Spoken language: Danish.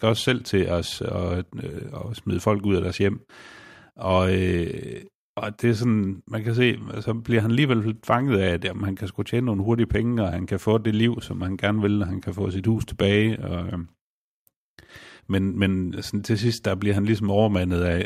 også selv til at, at, at øh, smide folk ud af deres hjem. Og, øh, og det er sådan, man kan se, så bliver han alligevel fanget af, at jamen, han kan sgu tjene nogle hurtige penge, og han kan få det liv, som han gerne vil, og han kan få sit hus tilbage. Og, øh, men, men sådan, til sidst, der bliver han ligesom overmandet af,